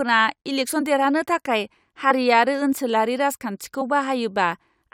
election देरहानो थाखाय हारि आरो ओनसोलारि राजखान्थिखौ बाहायोबा